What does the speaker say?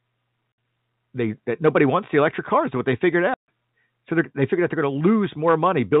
they that nobody wants the electric cars. what they figured out. So they figured out they're going to lose more money building